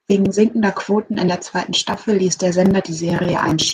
Wegen sinkender Quoten in der zweiten Staffel ließ der Sender die Serie